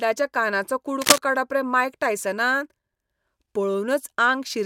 कानाचो कुडको काडप रे मायक टायसनान? पळोवनच आंग